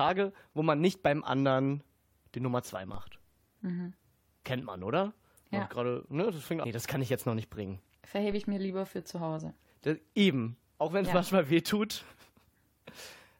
Tage, wo man nicht beim anderen die Nummer zwei macht. Mhm. Kennt man, oder? Ja. Grade, ne, das fängt nee, das kann ich jetzt noch nicht bringen. Verhebe ich mir lieber für zu Hause. Das, eben, auch wenn es ja. manchmal weh tut.